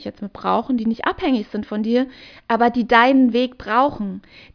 jetzt mal brauchen, die nicht abhängig sind von dir, aber die deinen Weg brauchen,